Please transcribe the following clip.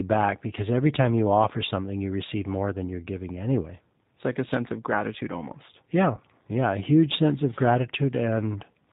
back because every time you offer something, you receive more than you're giving anyway. It's like a sense of gratitude almost. Yeah. Yeah. A huge sense of gratitude and